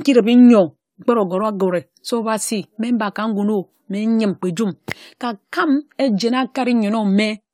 nki ribhe ńyor kpad ogora agȯra agȯre se obhasi mme mbá ka ngún o mme nyim kpe ejum ka kám ejen akád-e-nyen ōmẹ